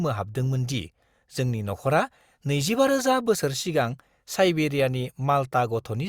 गोमोहाबदोंमोनदि जोंनि नख'रा 25,000 बोसोर सिगां साइबेरियानि माल्टा गथ'नि